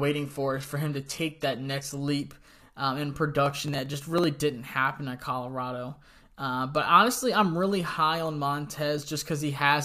waiting for is for him to take that next leap um, in production that just really didn't happen at Colorado. Uh, but honestly, I'm really high on Montez just because he has